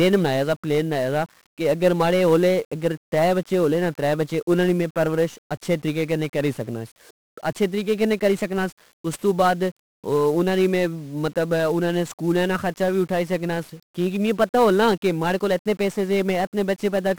ذہن بنایا سا پلین بنایا سا اگر مارے ہون لگے اگر ترہ بچے ترہ بچے انا نی میں پرورش اچھے طریقے نی کری سکنا, اچھے طریقے نی کری سکناس استو بعد انا نی میں مطلب انے نے سکولہ نا وی خرچا اٹھائی سکناس کیاکہ مکی پتا ہانا ماڑے کول اتنے پیسے سے میں اتنے بچے پیدا